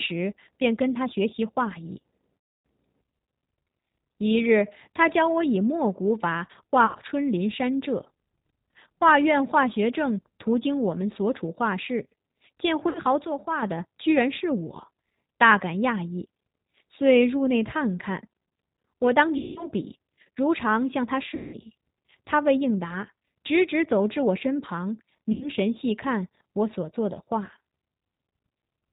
时，便跟他学习画艺。一日，他教我以墨骨法画春林山浙。画院画学正途经我们所处画室，见挥毫作画的居然是我，大感讶异，遂入内探看。我当即笔，如常向他施礼。他未应答，直直走至我身旁，凝神细看我所作的画。